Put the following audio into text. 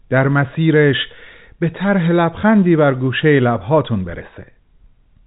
در مسیرش به طرح لبخندی بر گوشه لبهاتون برسه